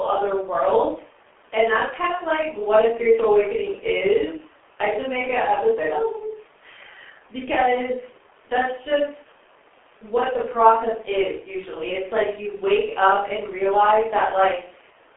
other world. And that's kind of like what a spiritual awakening is. I should make an episode on this because that's just what the process is usually. It's like you wake up and realize that like